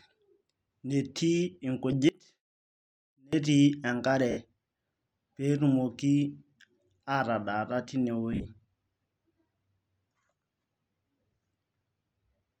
netii inkujit netii enkare pee etumoki aa tadaata teine wueji